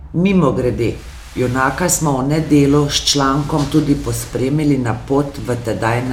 Mimogrede, junaka smo v Nedelu s člankom tudi pospremili na pot v tedaj